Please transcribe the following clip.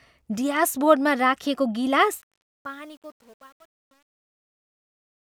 ड्यासबोर्डमा राखिएको गिलास पानीको थोपा पनि नचुही कारबाट